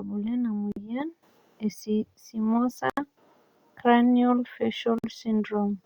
lena moyian e Simosa cranio facial syndrome?